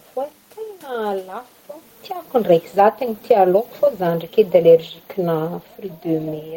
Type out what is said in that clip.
e, tegna lafo fô tiako ndraiky, za tegna tià lôko fô za ndraiky allergiquena fruits de mer.